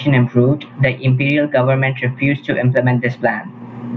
improved, the imperial government refused to implement this plan.